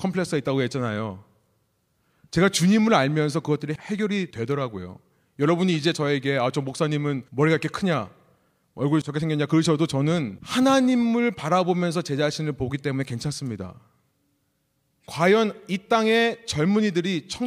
컴플렉스가 있다고 했잖아요. 제가 주님을 알면서 그것들이 해결이 되더라고요. 여러분이 이제 저에게 아, 저 목사님은 머리가 이렇게 크냐? 얼굴이 저렇게 생겼냐? 그러셔도 저는 하나님을 바라보면서 제 자신을 보기 때문에 괜찮습니다. 과연 이 땅의 젊은이들이